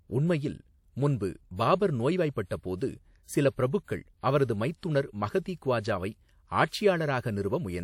உண்மையில், முன்பு, பாபர் நோய்வாய்ப்பட்ட போது, சில பிரபுக்கள் அவரது மைத்துனர் மகதி க்வாஜாவை ஆட்சியாளராக நிறுவ